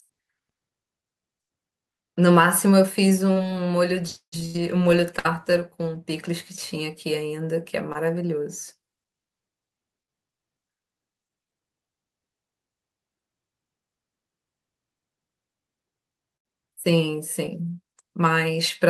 No máximo, eu fiz um molho de um molho tártaro com picles que tinha aqui ainda, que é maravilhoso. Sim, sim. Mas para